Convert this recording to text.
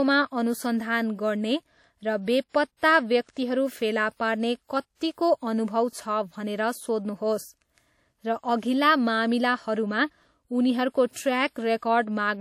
अनुसन्धान गर्ने र बेपत्ता व्यक्तिहरू फेला पार्ने कत्तिको अनुभव छ भनेर सोध्नुहोस्, र अघिल्ला मामिलाहरूमा उनीहरूको ट्र्याक रेकर्ड